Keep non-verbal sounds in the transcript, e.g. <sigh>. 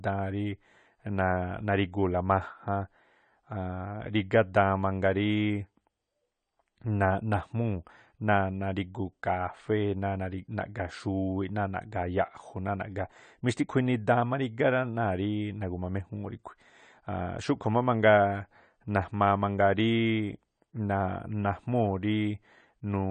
daan rí narígu̱u̱la majan, <hesitation> rígá daan mangaa rííꞌ <hesitation> najmúu̱ náa̱ nari̱gu kafée̱, náa̱ naꞌga̱a̱ xuwiꞌ, náa̱ naꞌga̱a̱ ya̱ꞌju̱, náa̱ naꞌga̱a̱ mixtiꞌkhuu inii daan má rígá rá náa̱ rí nagu̱ma méjúúnꞌ ríꞌkhui̱, <hesitation> xúꞌkhu̱ má mangaa najmaa mangaa rííꞌ <hesitation>